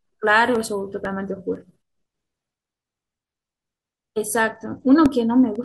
claros o totalmente oscuros. Exacto. Uno que no me